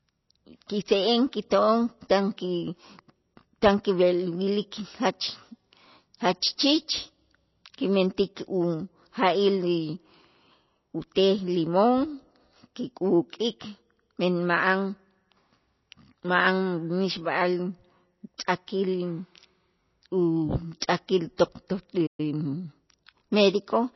Kise'en kito'on tan ki tan kib'el wilik jach jach chich kimentik uja'il ute' limón kik'äk'ik' men ma'an ma'an mixb'a'al utz'akil utz'akil doc tor médico